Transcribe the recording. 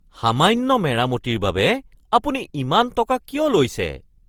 সামান্য মেৰামতিৰ বাবে আপুনি ইমান টকা কিয় লৈছে?